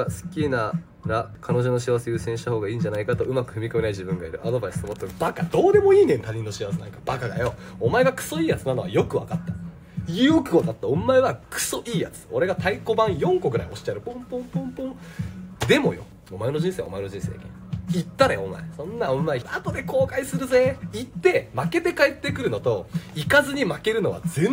好きなら彼女の幸せ優先した方がいいんじゃないかとうまく踏み込めない自分がいるアドバイスと思ってバカどうでもいいねん他人の幸せなんかバカがよお前がクソいいやつなのはよく分かったよく分かったお前はクソいいやつ俺が太鼓判4個ぐらい押してゃるポンポンポンポンでもよお前の人生はお前の人生やけん行ったれお前そんなお前後で後悔するぜ行って負けて帰ってくるのと行かずに負けるのは全